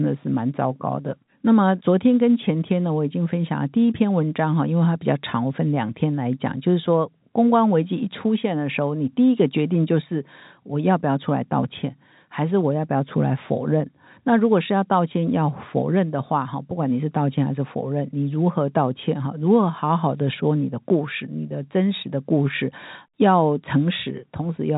的是蛮糟糕的。那么昨天跟前天呢，我已经分享了第一篇文章哈，因为它比较长，我分两天来讲，就是说。公关危机一出现的时候，你第一个决定就是我要不要出来道歉，还是我要不要出来否认？那如果是要道歉、要否认的话，哈，不管你是道歉还是否认，你如何道歉，哈，如何好好的说你的故事，你的真实的故事。要诚实，同时又